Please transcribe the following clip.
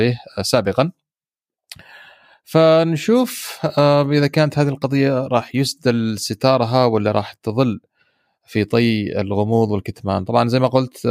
عليه سابقا فنشوف اذا كانت هذه القضيه راح يسدل ستارها ولا راح تظل في طي الغموض والكتمان طبعا زي ما قلت